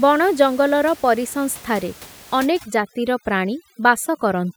ବଣ ଜଙ୍ଗଲର ପରିସଂସ୍ଥାରେ, ଅନେକ୍ ଜାତିର ପ୍ରାଣୀ ବାସ କରନ୍ତି